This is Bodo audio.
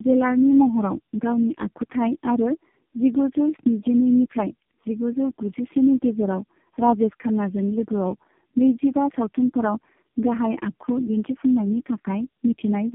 जेलारनि महराव गावनि आखुथाय आरो जिगुजौ स्निजिनैनिफ्राय जिगुजौ गुजिसेनि गेजेराव राजेश खान्नाजों लोगोआव नैजिबा सावथुनफोराव गाहाय आखु दिन्थिफुंनायनि थाखाय मिथिनाय